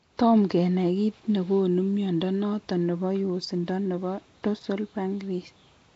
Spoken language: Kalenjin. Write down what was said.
Toma kenai kiit negonu mnyondo noton nebo yosindo nebo dorsal pancrease